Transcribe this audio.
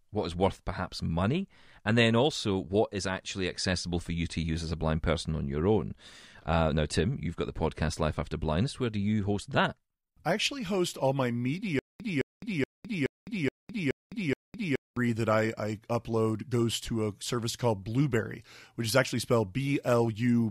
what is worth perhaps money, and then also what is actually accessible for you to use as a blind person on your own. Uh, now, Tim, you've got the podcast Life After Blindness. Where do you host that? I actually host all my media MP3 that I, I upload goes to a service called Blubrry, which is actually spelled B L U